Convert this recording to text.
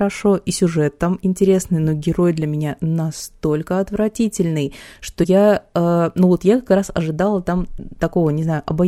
хорошо, и сюжет там интересный, но герой для меня настолько отвратительный, что я... Э, ну вот я как раз ожидала там такого, не знаю,